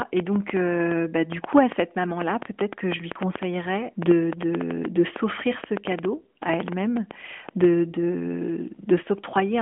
et donc euh, bah, du coup à cette maman-là, peut-être que je lui conseillerais de, s'offrir ce cadeau à elle-même, de, de, s'octroyer